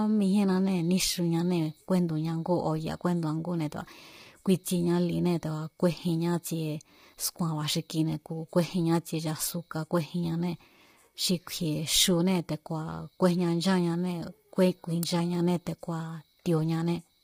mijíenanee̱ níxuñanée̱ kúéndu̱ñan ngú oya̱ kúéndu̱a ngúne̱ te̱ku̱a̱ kúítsieñá linée̱ te̱ku̱a̱ kúéjinñá i̱tsie sku̱a̱nba̱ xi kine̱ ku̱ kúéjinña ítsie azuka̱ kúejinñanée̱ xi kju̱ie̱ xinée̱ te̱ku̱a̱ kúéjña ncháñanée̱ kúé ku̱i̱nchañanée̱ te̱ku̱a̱ ti̱o̱ñanée̱.